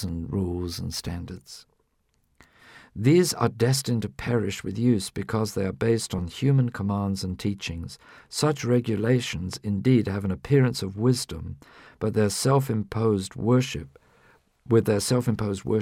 and rules and standards. These are destined to perish with use because they are based on human commands and teachings. Such regulations indeed have an appearance of wisdom, but their self imposed worship, with their self imposed